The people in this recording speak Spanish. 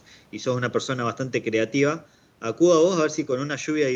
y sos una persona bastante creativa, acudo a vos a ver si con una lluvia de